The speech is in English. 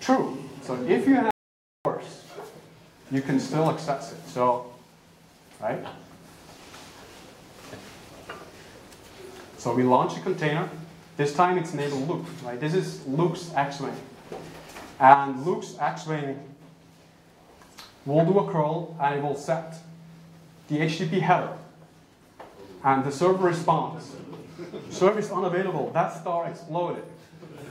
true. So if you have force you can still access it. So, right? So we launch a container. This time it's named Luke. Right? This is Luke's X-Wing. And Luke's X-Wing will do a curl and it will set the HTTP header. And the server responds, service unavailable, that star exploded.